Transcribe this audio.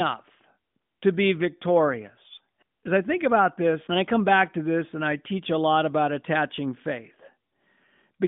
enough to be victorious? As I think about this, and I come back to this, and I teach a lot about attaching faith,